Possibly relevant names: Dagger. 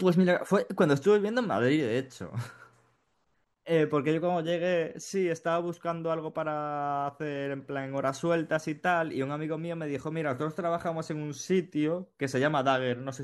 pues mira, fue cuando estuve viviendo en Madrid, de hecho. Eh, porque yo cuando llegué, sí, estaba buscando algo para hacer en plan horas sueltas y tal, y un amigo mío me dijo, mira, nosotros trabajamos en un sitio que se llama Dagger, no sé